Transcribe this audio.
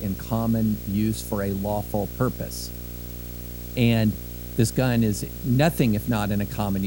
in common use for a lawful purpose. And this gun is nothing if not in a common